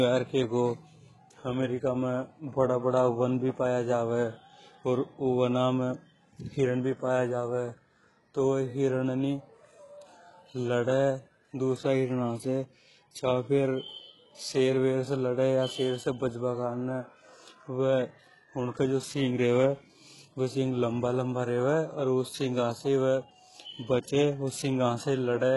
न्यूयार्क है। अमेरिका में बड़ा बड़ा बन भी पाया जावे ओर ऊ बना में हिरन भी पाया जावे तो वे हिरन हे नि लड़े एक दूसरा हिरण से छाव फेर सेर वेर से लड़े। वे बच बा कारने उनके जो सिंघ रेवे जे लंबा लंबा रेवे सिंघा से ही वे बचे सिंघा से ही लड़े